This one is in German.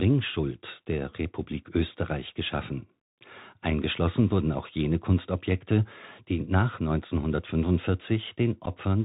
Bringschuld der Republik Österreich geschaffen. Eingeschlossen wurden auch jene Kunstobjekte, die nach 1945 den Opfern